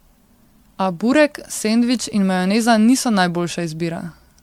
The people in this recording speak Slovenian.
A burek, sendvič in majoneza niso najboljša izbira.